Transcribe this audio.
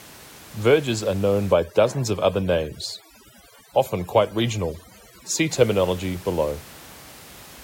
Verges are known by dozens of other names, often quite regional; see Terminology, below.